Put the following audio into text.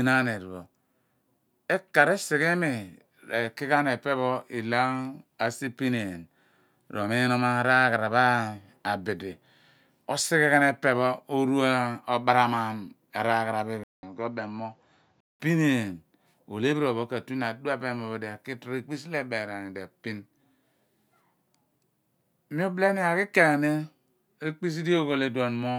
ahnir pho. ekar isighe iimir eki ghan epe pho ilo asipi nieeny r, ilo araghara pho abuli osighe ghon ipe pho on. obaram aan iphen ayira. mo apineeny prio. olephin oony katue n. adua aki lor ekpis lo eberaan ayoil apin mi ubile ni aghi ken ekpisi di oghi iduo mo